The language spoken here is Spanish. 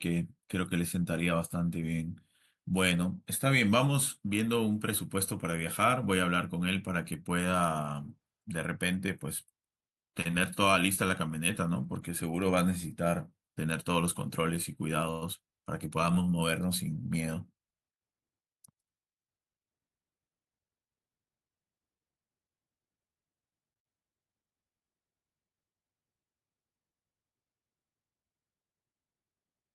que creo que le sentaría bastante bien. Bueno, está bien, vamos viendo un presupuesto para viajar. Voy a hablar con él para que pueda, de repente, pues tener toda lista la camioneta, ¿no? Porque seguro va a necesitar tener todos los controles y cuidados para que podamos movernos sin miedo.